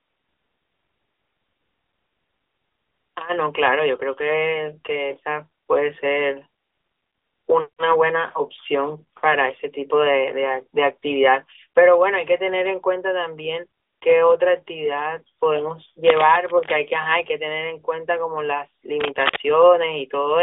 Ah, no, claro, yo creo que, que esa puede ser una buena opción para ese tipo de, de ac- de actividad. Pero bueno, hay que tener en cuenta también qué otra actividad podemos llevar, porque hay que, ajá, hay que tener en cuenta como las limitaciones y todo